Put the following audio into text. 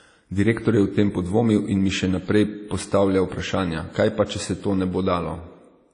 Direktor je o tem podvomil in mi še naprej postavljal vprašanja, kaj pa, če se to ne bo dalo.